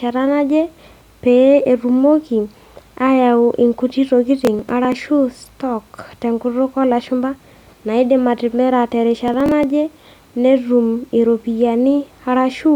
erishata naje, pee etumoki aayau inkuti tokitin arashu stock te enkutuk o lashumba naidim atimira te erishata naje, netum iropiani, arashu